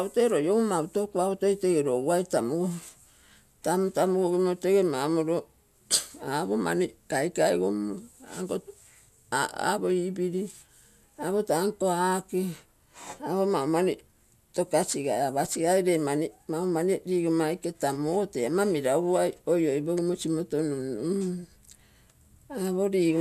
tee roi ogo mau tou kuago toi tege raugai tamu gogim. Tamutamu gogimo tege mamaro apo mani kaikai gommo ako, apo ipiri, apo tanko aa kee, apo mau mani tokasigai apasigai ree maumani rigomma aike tamu ogo tee ama meragugai oioipogimo simoto nunnun apo ligomma.